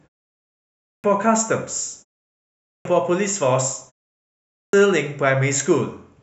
Singapore Customs Singapore Police Force Ling Primary School